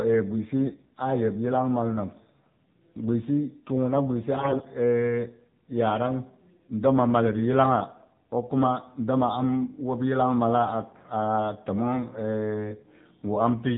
aei guisi a yep yillangmal nam, guisi ki gu na guisi yarang domma mallet yillangha ko kuma dommam wop yillang malla a timmong gu am